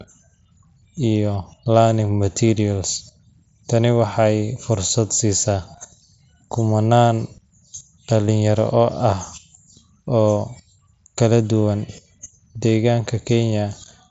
iyo learning materials. Tani waxay fursad siisaa kumannaan dhalinyaro ah oo kale duwan deegaanka Kenya